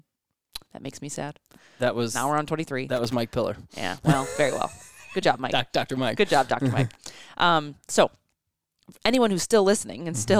that makes me sad. That was Now we're on 23. That was Mike Pillar. Yeah. Well, very well. Good job, Mike. Doc, Dr. Mike. Good job, Dr. Mike. Um, so anyone who's still listening and mm-hmm.